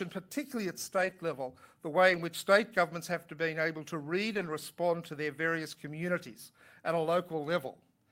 particularly at state level, the way in which state governments have to be able to read and respond to their various communities at a local level,